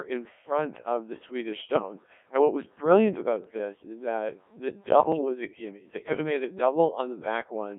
in front of the Swedish stones. And what was brilliant about this is that the double was a gimme. They could have made a double on the back ones